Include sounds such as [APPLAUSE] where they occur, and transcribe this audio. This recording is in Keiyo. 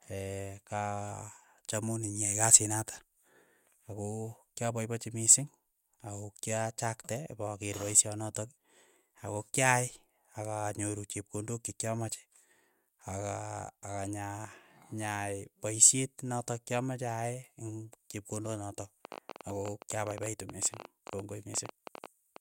[HESITATION] kachamun nyiyai kasit notok ako kyapaipachi mising ako kyachakte ipakeer paishonotok ako kyaai akanyoru chepkondok chekyamache aka akanya nyaai paishet notok kyamache aae eng' chepkondo notok, ako kyapaipaitu mising, kongoi mising.